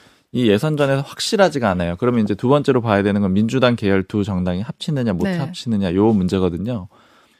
이 예선전에서 확실하지가 않아요. 그러면 이제 두 번째로 봐야 되는 건 민주당 계열 두 정당이 합치느냐 못 네. 합치느냐 요 문제거든요.